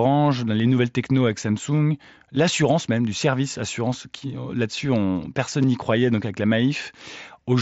Orange, dans les nouvelles techno avec Samsung, l'assurance même, du service assurance. Qui, là-dessus, personne n'y croyait, donc avec la Maïf.